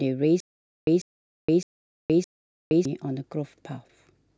they raise on a growth path